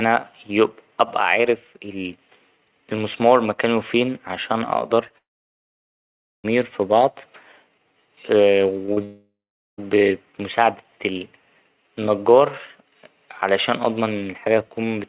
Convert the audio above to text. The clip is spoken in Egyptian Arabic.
أنا أبقى عارف ال ـ المسمار مكانه فين عشان أقدر المسامير في بعض و بـ - بمساعدة النجار علشان أضمن إن الحاجة تكون